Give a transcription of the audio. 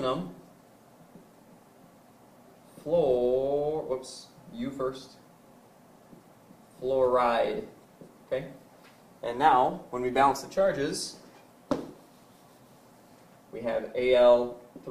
aluminum fluor, whoops, you first, fluoride, okay? And now, when we balance the charges, we have Al